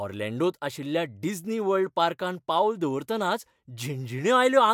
ऑर्लांडोंत आशिल्ल्या डिस्नीवर्ल्ड पार्कांत पावल दवरतनाच झिणझिण्यो आयल्यो